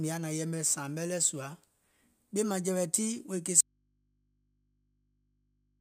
mìŋ yaȧ naaŋ yɛɛmɛ sȧȧmɛ lɛɛ̀ sùȧ, ɓìèmȧŋjɛ̀wɛ̀ tii wèè ke